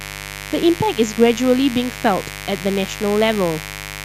the impact is gradually being felt at the national level